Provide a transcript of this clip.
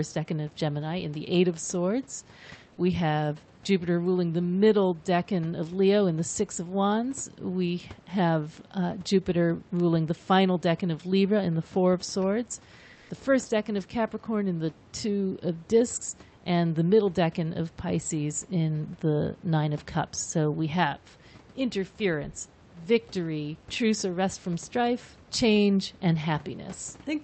decan of Gemini in the Eight of Swords. We have Jupiter ruling the middle decan of Leo in the Six of Wands. We have uh, Jupiter ruling the final decan of Libra in the Four of Swords, the first decan of Capricorn in the Two of Discs, and the middle decan of Pisces in the Nine of Cups. So we have interference victory, truce or rest from strife, change, and happiness. I think